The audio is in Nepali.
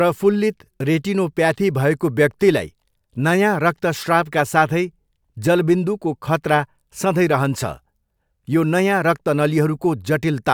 प्रफुल्लित रेटिनोप्याथी भएको व्यक्तिलाई नयाँ रक्तश्रावका साथै जलबिन्दुको खतरा सधैँ रहन्छ। यो नयाँ रक्तनलीहरूको जटिलता